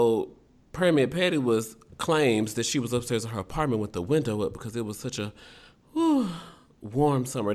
Permit Patty was claims that she was upstairs in her apartment with the window up because it was such a whew, warm summer